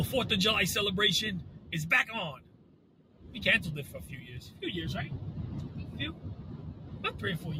4th of July celebration is back on. We canceled it for a few years. A few years, right? you? About three or four